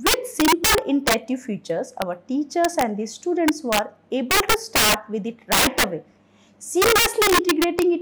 With simple intuitive features, our teachers and the students were able to start with it right away, seamlessly integrating